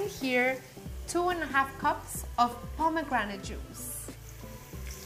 here two and a half cups of pomegranate juice.